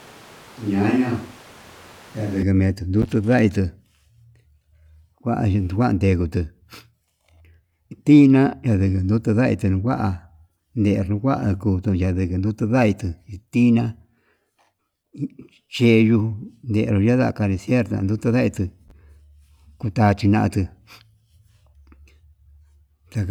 Ñaña ñandekudutu nuku naitu vayenguo nguadegutu tiná adekutu yukunaitu nda'a ndedukua kuu nduku yande yekundaitu hi tiná cheyuu, nyero nda'a acariciar ndutu ndetuu kutachi natuu,